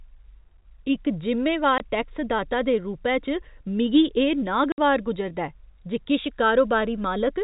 इक जिम्मेवार टैक्सदाता दे रूपै च, मिगी एह् नागवार गुजरदा ऐ जे किश कारोबारी मालक